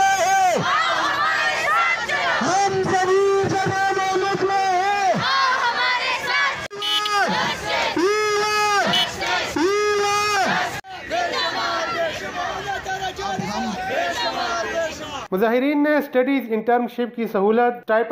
मुजाहरीन ने studies internship की सहूलत टाइपन